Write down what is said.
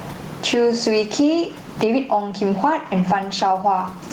Chew Swee Kee David Ong Kim Huat and Fan Shao Hua